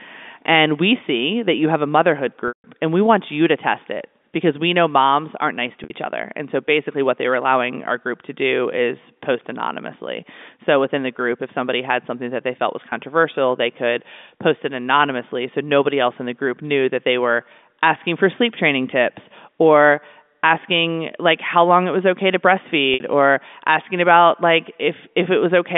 And we see that you have a motherhood group and we want you to test it because we know moms aren't nice to each other. And so basically, what they were allowing our group to do is post anonymously. So within the group, if somebody had something that they felt was controversial, they could post it anonymously. So nobody else in the group knew that they were asking for sleep training tips or asking like how long it was okay to breastfeed or asking about like if if it was okay